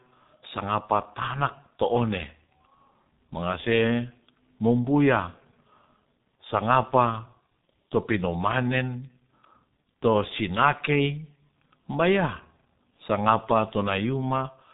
sangapa patanak to one mangase mombuya sangapa topinomanen to sinakey mbaya sangapa tonayuma